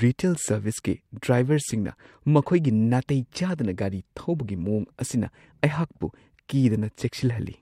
Retail ꯁꯔꯚꯤꯁꯀꯤ ꯗ꯭ꯔꯥꯏꯚꯔꯁꯤꯡꯅ ꯃꯈꯣꯏꯒꯤ ꯅꯥꯇꯩ ꯆꯥꯗꯅ ꯒꯥꯔꯤ ꯊꯧꯕꯒꯤ ꯃꯋꯣꯡ ꯑꯁꯤꯅ ꯑꯩꯍꯥꯛꯄꯨ ꯀꯤꯗꯅ ꯆꯦꯛꯁꯤꯜꯍꯜꯂꯤ ꯫